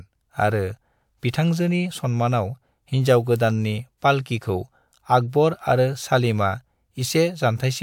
आरो बिथांजोनि सन्मानाव हिनजाव गोदाननि पालकीखौ आकबर आरो सलीमआ इसे जानथायसिम